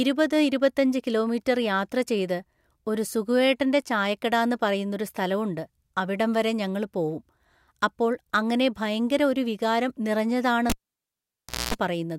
ഇരുപത് ഇരുപത്തഞ്ച് കിലോമീറ്റര് യാത്ര ചെയ്‌ത്‌ ഒര് സുകുവേട്ടൻ്റെ ചായക്കടാന്ന് പറയുന്നൊരു സ്ഥലവുണ്ട് അവിടം വരെ ഞങ്ങള് പോവും അപ്പോൾ അങ്ങനെ ഭയങ്കര ഒരു വികാരം നിറഞ്ഞതാണൊന്ന് പറയുന്നത്